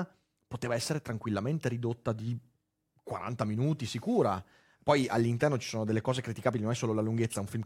poteva essere tranquillamente ridotta di 40 minuti sicura. Poi all'interno ci sono delle cose criticabili, non è solo la lunghezza, è un film